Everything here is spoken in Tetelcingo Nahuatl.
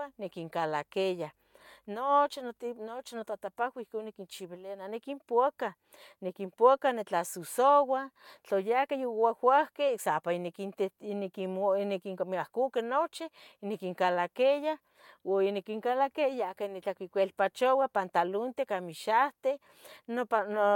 niquincalaquia, noochi noti notatapuahua iuhcon niquinchiuilia, neh niquinpuacah, niquinpuaca, nitlasusoua, tla yaqueh youahuaqueh sa ompa niquinti niquin niquinmuah niquincuami ahcocui nochi, niquincalaquia ua ya niquincalaquia yaque nitlacuicuilpachoua, pantalunte camixahteh, nopa,